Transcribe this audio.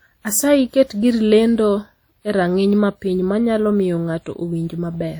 Asayi, ket gir lendo e rang'iny mapiny manyalo miyo ng'ato owinj maber.